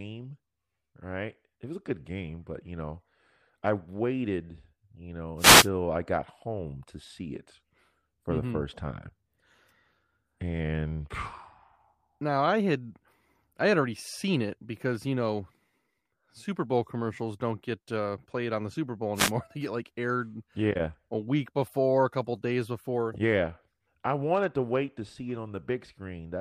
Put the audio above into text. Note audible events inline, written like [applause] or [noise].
game, right? It was a good game, but, you know, I waited, you know, until I got home to see it for mm-hmm. the first time and now I had I had already seen it because you know Super Bowl commercials don't get uh, played on the Super Bowl anymore. [laughs] They get like aired yeah a week before, a couple days before. Yeah, I wanted to wait to see it on the big screen.